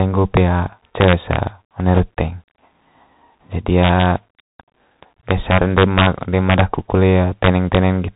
ai nggo pe ces one ruteng. Jadi biasa'r ende ema ende ema daku kole teneng teneng